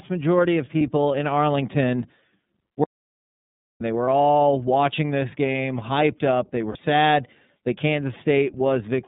majority of people in Arlington were they were all watching this game hyped up. They were sad that Kansas State was